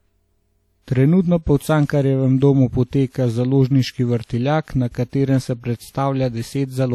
Trenutno pa v Cankarjevem domu poteka Založniški vrtiljak, na katerem se predstavlja deset